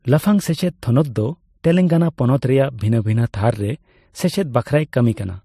ᱞᱟᱯᱷᱟᱝ ᱥᱮᱪᱮᱫ ᱛᱷᱚᱱᱚᱛ ᱫᱚ ᱛᱮᱞᱮᱝᱜᱟᱱᱟ ᱯᱚᱱᱚᱛ ᱨᱮᱭᱟᱜ ᱵᱷᱤᱱᱟᱹ ᱵᱷᱤᱱᱟᱹ ᱛᱷᱟᱨ ᱨᱮ ᱥᱮᱪᱮᱫ ᱵᱟᱠᱷᱨᱟᱭ ᱠᱟᱹᱢᱤ ᱠᱟᱱᱟ ᱾